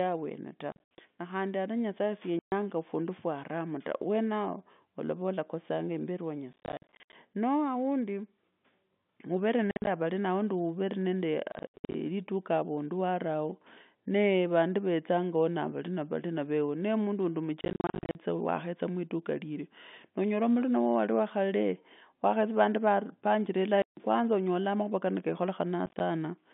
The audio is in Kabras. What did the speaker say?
awene ta, khandi ata nyasaye si yenyanga ata ofundi fwaa haramu ta, wenao, olovaa olakasaa imberi wa nyasaye noo aundi, uvere nende avalina, aundi uvere nende eliduka avundu warao nee vandu veetsanguo, navalina veuo nee mundu landi muchoni wa khetia, wa khetia mwiduka lilyo, onyola mulma luo wali wa khale, wakhetsa vandu vaapanjire daini kwanza enyola makhura kano kee kholekhananga sana.